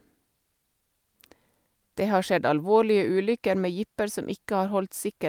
Det har skjedd alvorlige ulykker med jeeper som ikke har holdt